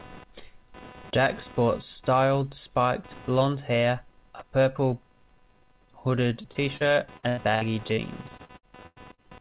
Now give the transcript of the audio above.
Jak sports styled spiked blonde hair, a purple hooded T-shirt and baggy jeans.